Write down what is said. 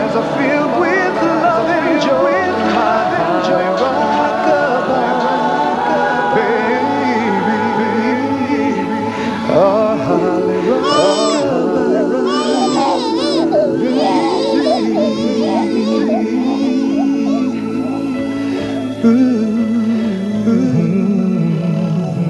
Our lives are filled with love and joy, my holly baby. Our holly baby. Ooh.